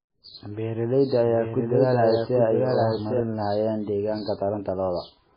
Beeralayda ayaa ku dadaalaya sidii ay u horumarin lahaayeen deegaanka taranta lo'da.